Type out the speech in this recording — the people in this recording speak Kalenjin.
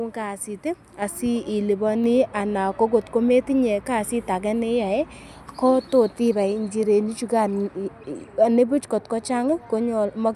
kasit asinam iliponii ana ko kot metinye kasit ake neyoe ko tot ibai njirenik chukan anibuch kot ko chang komokyingee